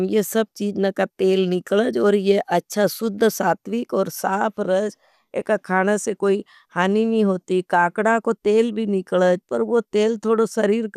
ये सब चीज़ना का तेल निकल। जैसो और ये अच्छा सुद्ध सात्विक और साफ रश एक खाना से कोई हानी नहीं होती। काकड़ा को तेल भी निकल जैसो पर वो तेल थोड़ो सरीर